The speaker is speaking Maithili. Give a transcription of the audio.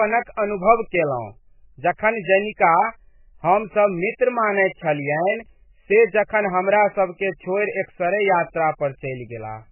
क अनुभव केलहुँ जखन जनिका हमसब मित्र मानैत छलियनि से जखन हमरा सबकेँ छोड़ि एकसरे यात्रा पर चलि गेलाह ।